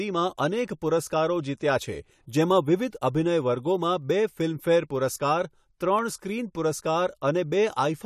અનેક પુરસ્કારો જીત્યા છે, જેમાં વિવિધ અભિનય વર્ગોમાં બે ફિલ્મફેર પુરસ્કાર, ત્રણ સ્ક્રીન પુરસ્કાર અને બે આઈફા